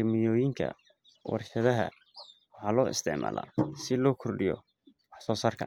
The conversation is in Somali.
Bacrimiyooyinka warshadaha waxaa loo isticmaalaa si loo kordhiyo waxsoosaarka.